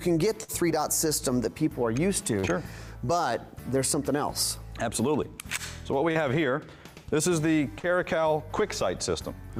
can get the three dot system that people are used to. Sure. But there's something else. Absolutely. So what we have here this is the Caracal quick sight system.